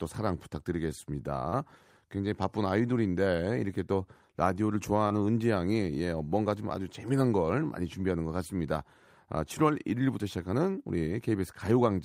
또 사랑 부탁드리겠습니다. 굉장히 바쁜 아이돌인데 이렇게 또 라디오를 좋아하는 은지 양이 예, 뭔가 좀 아주 재미난 걸 많이 준비하는 것 같습니다. 아, 7월 1일부터 시작하는 우리 KBS 가요광장